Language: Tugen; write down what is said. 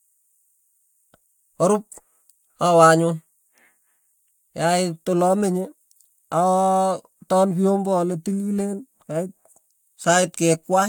korup awe anyun, yait olamenye ataan vyombo ale tililen, yait sait kekwany